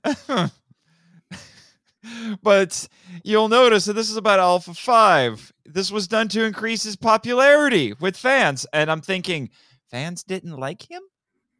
but you'll notice that this is about Alpha 5. This was done to increase his popularity with fans. And I'm thinking, fans didn't like him?